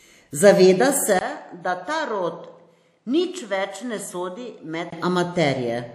Zaveda se, da ta rod nič več ne sodi med amaterje.